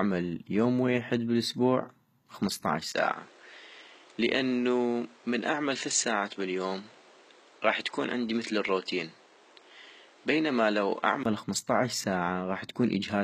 اعمل يوم ويحد بالاسبوع خمصطعش عاسة - لانو من اعمل ثث ساعات باليوم غاح تكون عندي مثل الروتين بينما لو اعمل خمصطعش ساعة غاح تكون اجهاد